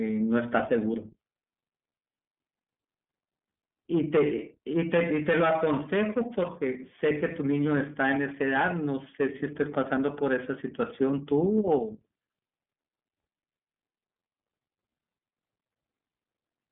eh, no está seguro. Y te, y te, y te lo aconsejo porque sé que tu niño está en esa edad, no sé si estés pasando por esa situación tú o...